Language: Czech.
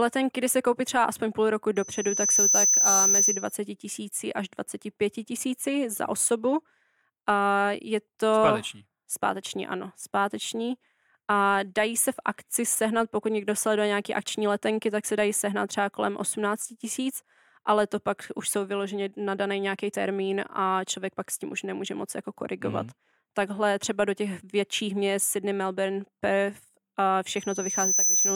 letenky, kdy se koupí třeba aspoň půl roku dopředu, tak jsou tak a, mezi 20 tisíci až 25 tisíci za osobu. A je to... Zpáteční. Zpáteční, ano. Zpáteční. A dají se v akci sehnat, pokud někdo sleduje nějaké akční letenky, tak se dají sehnat třeba kolem 18 tisíc, ale to pak už jsou vyloženě na daný nějaký termín a člověk pak s tím už nemůže moc jako korigovat. Mm. Takhle třeba do těch větších měst Sydney, Melbourne, Perth, a všechno to vychází tak většinou